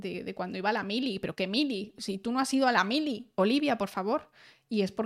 de, cuando iba a la mili, pero ¿qué mili? Si tú no has ido a la mili, Olivia, por favor. Y es porque